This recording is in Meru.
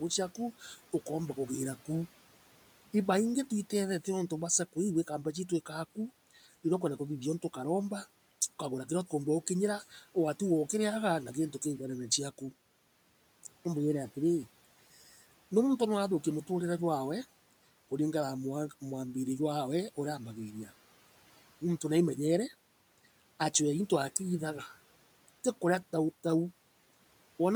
ngugi ciaku ukomba kugiira ku. I baingi twitethetie nuntu bwa saccoo ii igwiika mbecha ii twikaa ku riria ukwenda kuthithia untu ukaromba, ukagura kiria utikuumba ukinyira, waatigwa ukireaga na kintu kii njarene ciaku. Ambwire atirii. muntu no athuukie muturire jwaawe kuringana na mwambiirio jwaawe uriaaambagiiria. Muntu naimenyeere, achue into akiithaga, ti kurea tautau. Wona